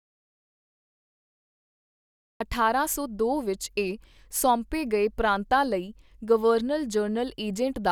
ਅਠਾਰਾਂ ਸੌ ਦੋ ਵਿਚ ਇਹ ਸੌਂਪੇ ਗਏ ਪ੍ਰਾਂਤਾਂ ਲਈ ਗਵਰਨਰ ਜਨਰਲ ਏਜੰਟ